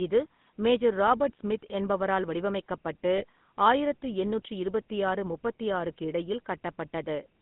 இது major Robert Smith என்பவரால் வடிவமைக்கப்பட்டு ஆயிரத்து எண்ணூற்று இருபத்தி ஆறு - முப்பத்தி ஆறுக்கு இடையில் கட்டப்பட்டது.